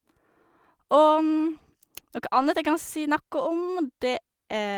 Og noe annet jeg kan si nakke om, det